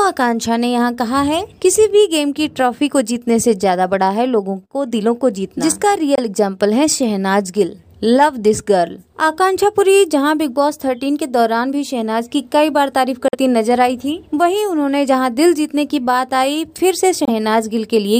आकांक्षा ने यहाँ कहा है किसी भी गेम की ट्रॉफी को जीतने से ज्यादा बड़ा है लोगों को दिलों को जीतना जिसका रियल एग्जाम्पल है Shehnaaz Gill love this girl Akanksha Puri जहां बिग बॉस 13 के दौरान भी शहनाज की कई बार तारीफ करती नजर आई थी वहीं उन्होंने जहां दिल जीतने की बात आई फिर से शहनाज गिल के लिए